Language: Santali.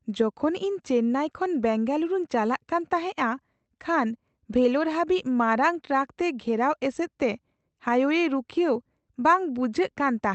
ᱡᱚᱠᱷᱚᱱ ᱤᱧ ᱪᱮᱱᱱᱟᱭ ᱠᱷᱚᱱ ᱵᱮᱝᱜᱟᱞᱩᱨᱩᱧ ᱪᱟᱞᱟᱜ ᱠᱟᱱ ᱛᱟᱦᱮᱸᱜᱼᱟ ᱠᱷᱟᱱ ᱵᱷᱮᱞᱳᱨ ᱦᱟᱹᱵᱤᱡᱽ ᱢᱟᱨᱟᱝ ᱴᱨᱟᱠ ᱛᱮ ᱜᱷᱮᱨᱟᱣ ᱮᱥᱮᱫ ᱛᱮ ᱦᱟᱭᱼᱳᱭᱮ ᱨᱩᱠᱷᱤᱭᱟᱹᱣ ᱵᱟᱝ ᱵᱩᱡᱷᱟᱹᱜ ᱠᱟᱱ